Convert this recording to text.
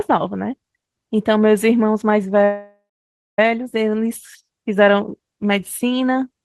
nova, né? Então, meus irmãos mais velhos, eles fizeram medicina,